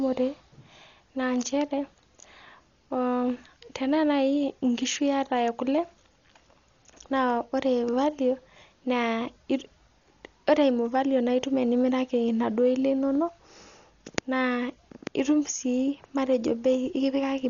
naa nchere oh tenaa naaji inkishu iyata ekule naa ore value naa ore eimu value naitum enimiraki inaduo le inonok naa itum sii matejo bei ikipikaki